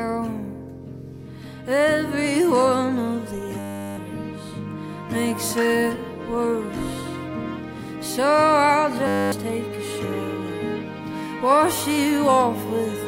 it worse. So I'll just take a shower, wash you off with